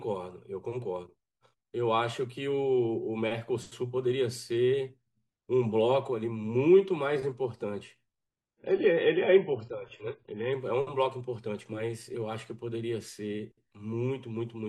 concordo, eu concordo. Eu acho que o, o Mercosul poderia ser um bloco ali muito mais importante. Ele é, ele é importante, né? Ele é, é um bloco importante, mas eu acho que poderia ser muito, muito, muito